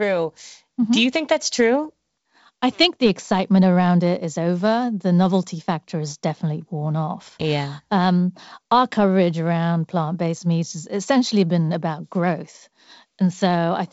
through. Mm-hmm. Do you think that's true? I think the excitement around it is over. The novelty factor is definitely worn off. Yeah. Um, our coverage around plant based meat has essentially been about growth. And so I